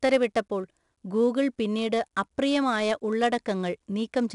ഉത്തരവിട്ടപ്പോൾ Google പിന്നീട് അപ്രിയമായ ഉള്ളടക്കങ്ങൾ നീക്കം